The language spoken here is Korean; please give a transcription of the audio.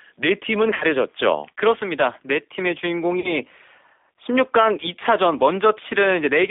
네 팀은 가려졌죠. 그렇습니다. 네 팀의 주인공이 16강 2차전 먼저 치른 이제 네